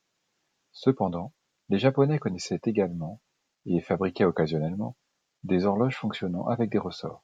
Cependant, les Japonais connaissaient également, et fabriquaient occasionnellement, des horloges fonctionnant avec des ressorts.